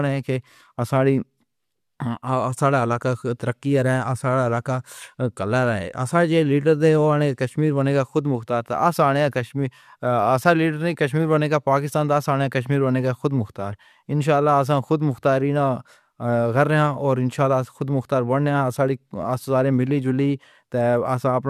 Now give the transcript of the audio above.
اچانک ہی اساری الکا ترقی ہے۔ اسارا علاقہ کلا کے ساتھ جے لیڈر دے کشمیر بنے گا خودمختار تو سارے کشمیر اصلی نہیں۔ کشمیر بنے گا پاکستان کا سارا۔ کشمیر بنے گا خودمختار۔ انشاءاللہ خودمختار نے گرمیاں اور انشاءاللہ خودمختار بن گیا ساری ساری ملی جُلی اور صاف